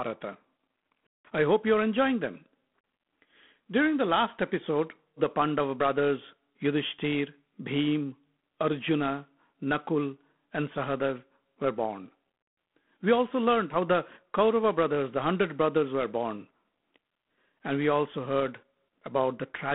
I hope you're enjoying them. During the last episode, the Pandava brothers Yudhishthir, Bhim, Arjuna, Nakul, and Sahadev were born. We also learned how the Kaurava brothers, the hundred brothers, were born. And we also heard about the